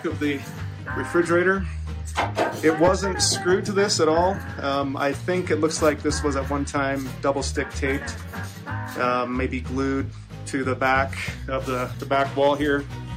of the refrigerator. It wasn't screwed to this at all. Um, I think it looks like this was at one time double stick taped, uh, maybe glued to the back of the, the back wall here.